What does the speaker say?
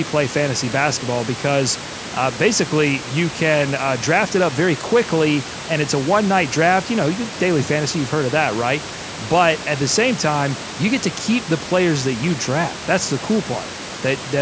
play fantasy basketball because uh, basically you can uh, draft it up very quickly, and it's a one night draft. You know, daily fantasy, you've heard of that, right? But at the same time, you get to keep the players that you draft. That's the cool part. That that